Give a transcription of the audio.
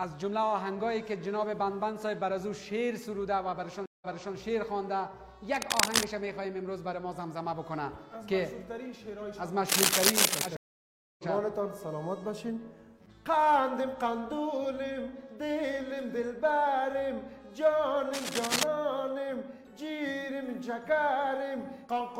از جمله آهنگایی که جناب بندبند صاحب بر از او شعر سروده و برشان شعر خوانده یک آهنگش میخواهیم امروز برای ما زمزمه بکنه از که مشهورترین از مشهورترین اشعارش قربانتان سلامت باشین قندم قندولم دلم دلبرم جانم جانانم جیرم جکارم